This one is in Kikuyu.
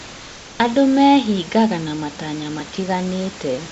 Andũ meehingaga na matanya matiganĩte